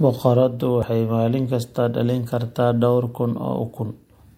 Boqoradu waxay maalin kasta dhalin kartaa dhawr kun oo ukun.